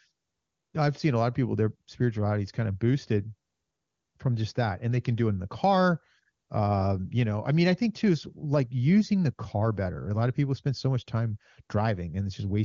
i've seen a lot of people their spirituality is kind of boosted from just that and they can do it in the car um you know i mean i think too is like using the car better a lot of people spend so much time driving and it's just